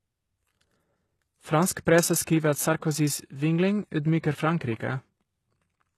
Fransk presse skriver at Sarkozys vingling ydmyker Frankrike.